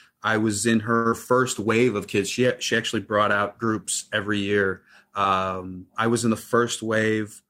I was in her first wave of kids. She she actually brought out groups every year. Um, I was in the first wave.